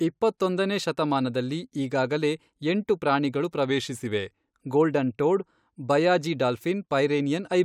ಇಪ್ಪತ್ತೊಂದನೆ ಶತಮಾನದಲ್ಲಿ ಈಗಾಗಲೇ ಎಂಟು ಪ್ರಾಣಿಗಳು ಪ್ರವೇಶಿಸಿವೆ, ಗೋಲ್ಡನ್ ಟೋಡ್ ಬಯಾಜೀಡಾಲ್ಫಿನ್ ಪೈರೇನಿಯನ್